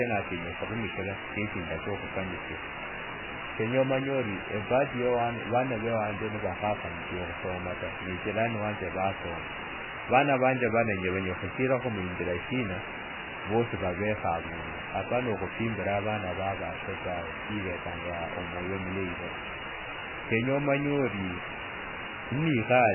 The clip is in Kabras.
nasie enyala khurumishira siesi endese okhufanikiwa kenye amonye ori ebahati ye wa avana vewanja novakhafanikiwa khusoma ta jirani wanje vasoma vana vanje vano kenye wanyela khutsilakho muinjira shina vosi vavekho avundu apana okhufimbili avana va vasho tawe siivetsanga omwoyo omulayi ta kenye omanye ori nnikhale